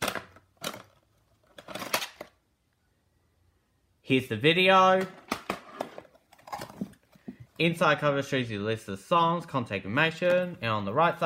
Here's the video. Inside cover shows you the list of songs, contact information, and on the right